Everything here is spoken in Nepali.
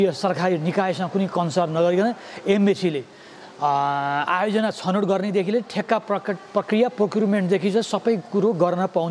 सरकारी निकायसँग कुनै कन्सर्न नगरिकन एम्बेसीले आयोजना छनौट गर्नेदेखि ठेक्का प्रक प्रक्रिया प्रोक्युरमेन्टदेखि चाहिँ सबै कुरो गर्न पाउने